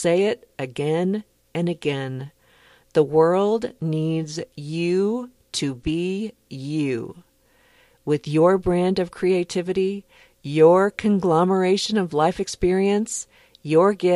say it again and again. The world needs you to be you. With your brand of creativity, your conglomeration of life experience, your